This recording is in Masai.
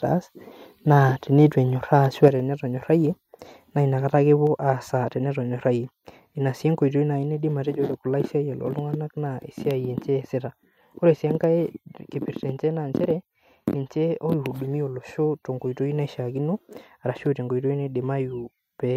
ataas naa teneitu enyorata ashu tenetonyorayie naa inakata ake epuo aasa tenetonyorayie. Ina sii esiai naidim atejo ore kulo aisiayiak looltunganak naa ninye eesita. Ore enkipirta enye naa ninche oidumiya olosho tenkoitoi naishaakino, arashu tenkoitoi naidimayu